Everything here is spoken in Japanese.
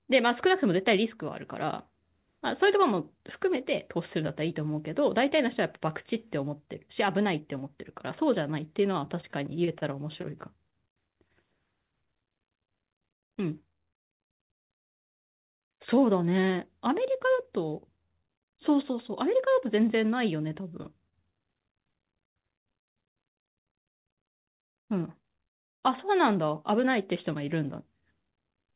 で、まあ少なくとも絶対リスクはあるから、まあそういうところも含めて投資するんだったらいいと思うけど、大体の人はやっぱ博打って思ってるし、危ないって思ってるから、そうじゃないっていうのは確かに言えたら面白いか。うん。そうだね。アメリカだと、そうそうそう、アメリカだと全然ないよね、多分。うん。あ、そうなんだ。危ないって人もいるんだ。